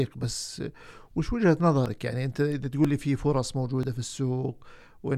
بس وش وجهه نظرك يعني انت اذا تقول لي في فرص موجوده في السوق